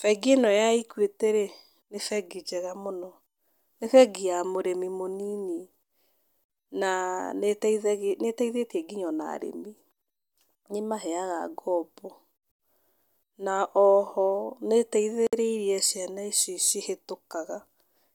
Bengi ĩno ya Equity-rĩ nĩ bengi njega mũno, nĩ bengi ya mũrĩmi mũnini, na nĩĩteithĩtie nginya ona arĩmi nĩĩmaheaga ngombo, na oho nĩĩteithĩrĩire ciana ici cihĩtũkaga,